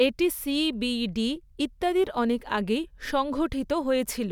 এটি C B D ইত্যাদির অনেক আগেই সংঘঠিত হয়েছিল।